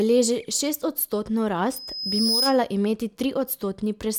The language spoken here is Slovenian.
beleži šestodstotno rast, bi morala imeti triodstotni